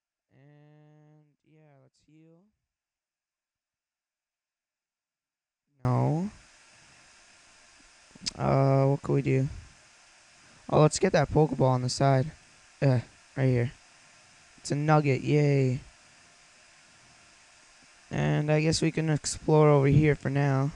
No. Uh, what could we do? Oh, let's get that Pokeball on the side. Uh, right here. It's a nugget, yay. And I guess we can explore over here for now.